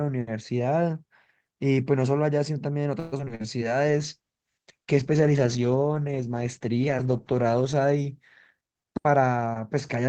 la universidad y pues no solo allá sino también en otras universidades. qué especializaciones, maestrías, doctorados hay para pues que vayan